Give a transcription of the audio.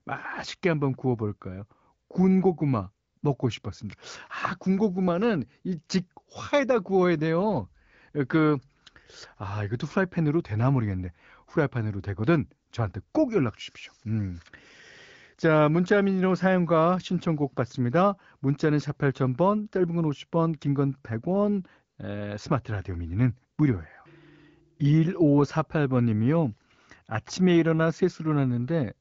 맛있게 한번 구워볼까요? 군고구마 먹고 싶었습니다. 아, 군고구마는 이 직화에다 구워야 돼요. 예, 그, 아, 이것도 프라이팬으로 되나 모르겠네프라이팬으로 되거든 저한테 꼭 연락 주십시오. 음. 자, 문자 미니로 사연과 신청곡 받습니다. 문자는 샵 8000번, 짧은 건 50번, 긴건 100원, 에, 스마트 라디오 미니는 무료예요. 1548번 님이요. 아침에 일어나 세수를 하는데